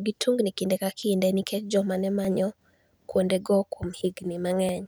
gi tuniginii kinide ka kinide niikech joma ni e maniyo kuonidego kuom higinii manig'eniy.